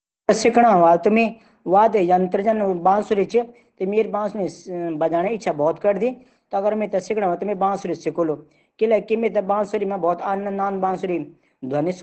मि comedy film दिखुण ज्यादा पःसद करदू। कॉमेडी फिल्म से हंसी खुसी भी निकली जांदु। हंसण